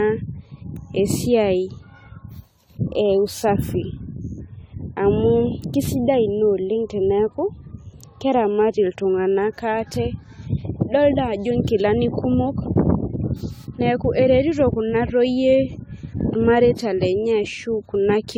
esiai e usafi na kesidai oleng eneaku keramat ltunganak ate na kesidai ena amuneaku eretito kunatoyie irnareita lenye ashu kuna